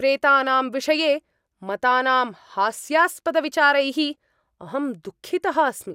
प्रेतानां विषये मतानां हास्यास्पदविचारैः अहं दुःखितः अस्मि।